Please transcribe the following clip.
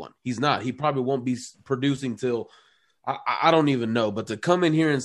He's not. He probably won't be producing till I, I, don't even know. But to come in here and